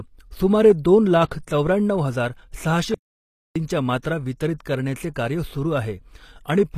सुमारे दोन लाख चौर्याण्णऊ हजार सहाशे लसींच्या मात्रा वितरीत करण्याचे कार्य सुरू आहे आणि